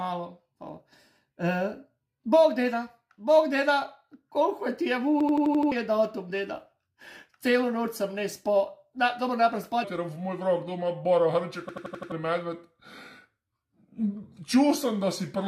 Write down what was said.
malo. E, bog deda, bog deda, koliko je ti je vur je datum deda? Celu noć sam ne spao. dobro, najprej spati jer je moj vrag doma bora hrče medved. Čuo sam da si